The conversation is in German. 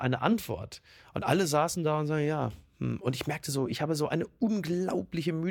eine Antwort. Und alle saßen da und sagen, ja, hm, und ich merkte so, ich habe so eine unglaubliche